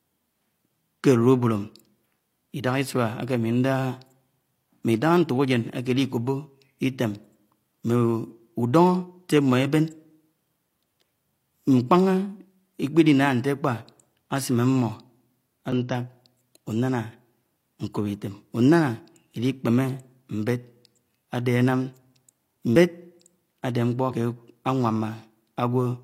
ké élélébọd ámi Idáhá ísúń ke ami ndaha mme Idaha ntok ejéṉ eke miko̱bo̱, Itém m̄ṃọ údọnọ sē ām̱mo ébéṉ mmáhá Ikpil Inaha ntekpa asim ámmo ntok unana nkop item unana eíikṕené mbéd ade, anam mbed ade nkpọ ked aẃam̱a ágwọ